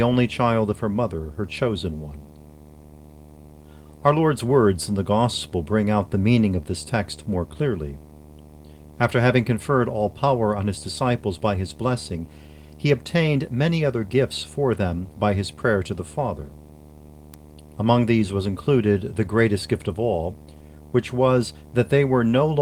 only child of her mother, her chosen one. Our Lord's words in the Gospel bring out the meaning of this text more clearly. After having conferred all power on his disciples by his blessing, he obtained many other gifts for them by his prayer to the Father. Among these was included the greatest gift of all, which was that they were no